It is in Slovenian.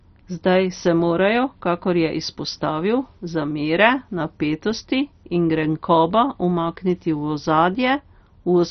Zdaj se morajo, kakor je izpostavil, zamere, napetosti in grenkoba umakniti v ozadje, v